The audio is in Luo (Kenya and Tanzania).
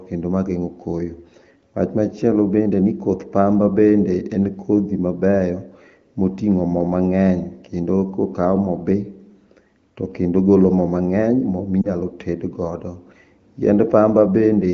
kendo mageng'o koyo. Wach machielo bende ni koth pamba mabende en kodhi mabeyo moting'o moo mang'eny kendo kokau mobii to kendo golo moo mang'eny, moo minyalo tedgodo. Yiend pamba bende